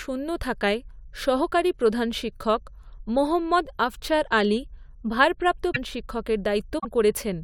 শূন্য থাকায় সহকারী প্রধান শিক্ষক মোহম্মদ আফছার আলী ভারপ্রাপ্ত শিক্ষকের দায়িত্ব করছেন।